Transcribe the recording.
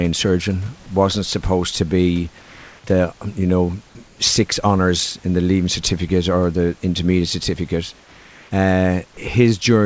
surgeon, wasn't supposed to be the you know six honors in the leaving certificate or the intermediate certificate. Uh, his journey